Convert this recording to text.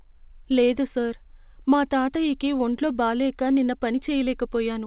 లేదు సార్, మా తాతయ్యకి వొంట్లో బాలేక నిన్న పని చేయలేకపోయాను.